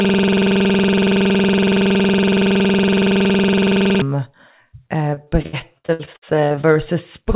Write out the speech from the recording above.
olika. eh, berättelse versus